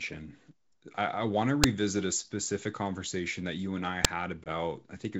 mention. I, I want to revisit a specific conversation that you and I had about, I think